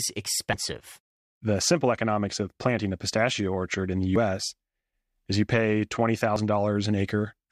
expensive. The simple economics of planting a pistachio orchard in the US is you pay $20,000 an acre